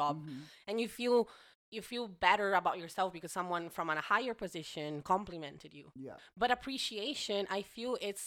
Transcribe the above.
job mm-hmm. and you feel you feel better about yourself because someone from a higher position complimented you. Yeah. But appreciation, I feel it's